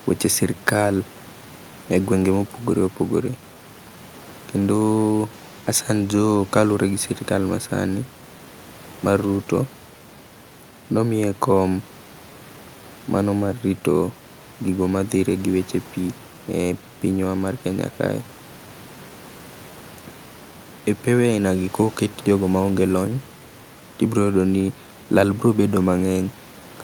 weche sirikal e gwenge mopogore opogore, kendo Hassan Joho kalure gi sirkal masani mar Ruto, nomiye kom mano mar rito gigo madhire gi weche pii e pinywa mar Kenya kae. E pewe ainagi koket jogo maoge lony tibiroyudoni lal birobedo mang'eny